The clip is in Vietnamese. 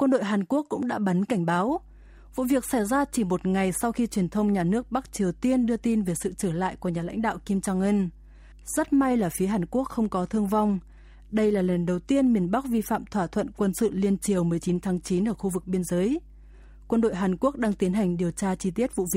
Quân đội Hàn Quốc cũng đã bắn cảnh báo. Vụ việc xảy ra chỉ một ngày sau khi truyền thông nhà nước Bắc Triều Tiên đưa tin về sự trở lại của nhà lãnh đạo Kim Jong-un. Rất may là phía Hàn Quốc không có thương vong. Đây là lần đầu tiên miền Bắc vi phạm thỏa thuận quân sự liên triều 19 tháng 9 ở khu vực biên giới. Quân đội Hàn Quốc đang tiến hành điều tra chi tiết vụ